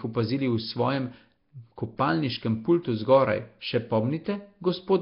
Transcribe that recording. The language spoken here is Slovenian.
opazili v svojem kopalniškem pultu zgoraj, še pomnite, gospod